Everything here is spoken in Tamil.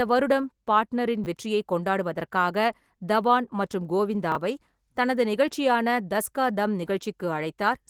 வருடம் 'பார்ட்னர்'இன் வெற்றியைக் கொண்டாடுவதற்காக தவான் மற்றும் கோவிந்தாவை தனது நிகழ்ச்சியான தஸ் கா தம் நிகழ்ச்சிக்கு அழைத்தார்